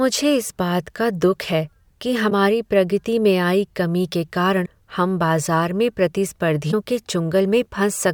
मुझे इस बात का दुख है कि हमारी प्रगति में आई कमी के कारण हम बाजार में प्रतिस्पर्धियों के चुंगल में फंस